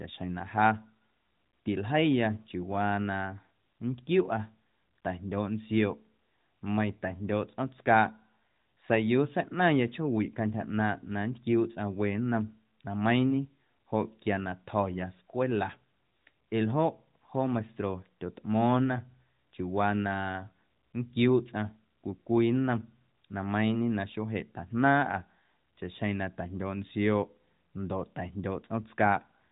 chaꞌxjeⁿ na ja tiljeiya chiuuwaa na nntyquiuꞌa ta̱jndyooꞌ ntsioꞌ meiiⁿ ta̱jndyooꞌ tsꞌoom tscaaꞌ sa̱a̱ yuu seiꞌnaⁿya chjoowiꞌ cantyja ꞌnaaⁿꞌ na nntquiuuꞌ tsꞌaⁿ we nnom ꞌnaⁿmeiiⁿñe joꞌ quia na tjo̱ya scwela ee ljoꞌ joo meistro tyotꞌmo̱o̱ⁿna chiuuwaa na nnquiuuꞌ tsꞌaⁿ cwii cwii nnom ꞌnaⁿmeiiⁿñe na xuee jeꞌ tajnaaⁿꞌâ chaꞌxjeⁿ na ta̱jndyooꞌ ntsioꞌ ndoꞌ ta̱jndyooꞌ tsꞌoom tscaaꞌ